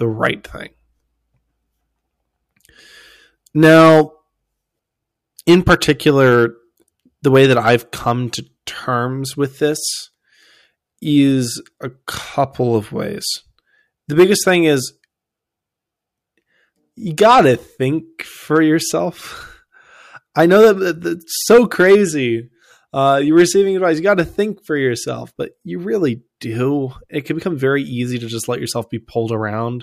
the right thing. Now, in particular, the way that I've come to terms with this is a couple of ways. The biggest thing is you gotta think for yourself. I know that, that that's so crazy. Uh, you're receiving advice. You got to think for yourself, but you really do. It can become very easy to just let yourself be pulled around